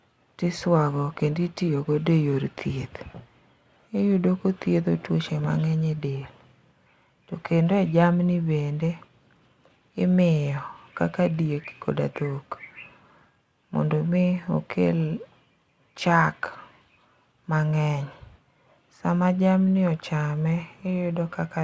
tiswago kendo itiyo godo e yore thieth. Iyudo kothiedho tuoche mang'eny e del, to kendo e jamni bende imiyo kaka diek koda dhok mondo omi okel chak mang'eny, sama jamni ochame, iyudo kaka